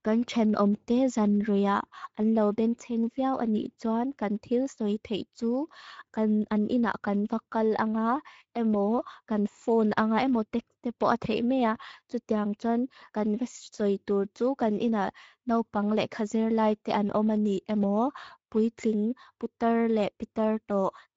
Gan chen om te jan ruia, an lau ben cheng veaw an ni tsoan, gan thil soi thei tsu. Gan an ina gan vakal anga emo, gan fon anga emo te poa thei mea, ju tian tsoan gan res soi dur tsu, gan ina naupang le khazir lai te an oma ni emo. Pui ting putar le pitar to